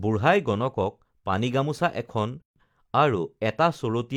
বুঢ়াই গণকক পানী গামোছা এখন আৰু এটা চৰতীয়া